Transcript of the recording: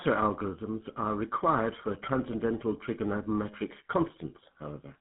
algorithms are required for transcendental trigonometric constants, however.